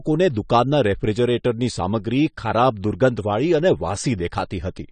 દુકાનના રેફ્રિજરેટરની સામગ્રી ખરાબ દુર્ગંધવાળી અને વાસી દેખાતી હતી.